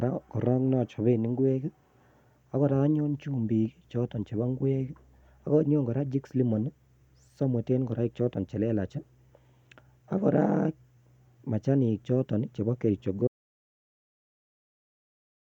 kora neoochoben ingwek, akora anyon chumbik chebo ngwek ak yeityo anyone machanik choton chebo kericho Gold kerichek